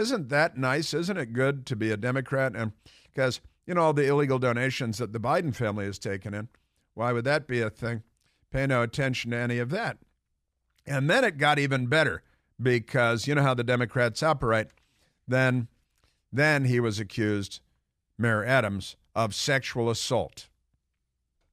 Isn't that nice? Isn't it good to be a Democrat? And because you know, all the illegal donations that the Biden family has taken in. Why would that be a thing? Pay no attention to any of that. And then it got even better because you know how the Democrats operate. Then, then he was accused, Mayor Adams, of sexual assault.